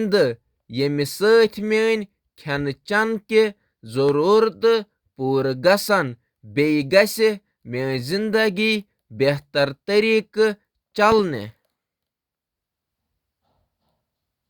کَرٕ کاشتکاری یُس مےٚ زِنٛدٕگی ہُنٛد فٲیدٕ دِیہِ۔